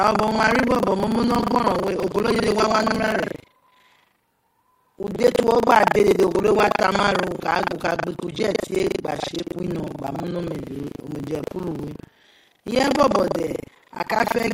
ira bobo iro ma ri bobo o ma wino gba gborou we egolo dede we wa wa ni ura ro ude dede ti wo gba de ogolo we wa tama ro wo ka gba kujene tie gba tse ku ino gba mu ni omeje epueun we ireye bobo de aka fe